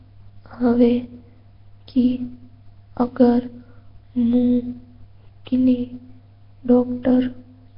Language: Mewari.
हव के मेरा अगर कोई डॉक्टर